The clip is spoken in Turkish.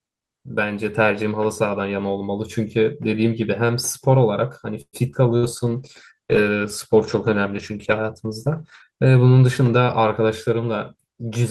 Bence tercihim halı sahadan yana olmalı. Çünkü dediğim gibi hem spor olarak hani fit kalıyorsun. e, spor çok önemli çünkü hayatımızda. E, bunun dışında arkadaşlarımla güzel